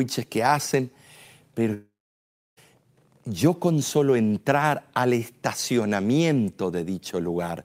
que hacen, pero yo con solo entrar al estacionamiento de dicho lugar,